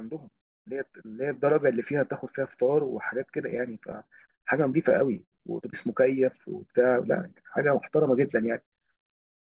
عندهم اللي هي اللي هي الدرجه اللي فيها بتاخد فيها فطار وحاجات كده يعني فحاجه نظيفه قوي واتوبيس مكيف وبتاع لا حاجه محترمه جدا يعني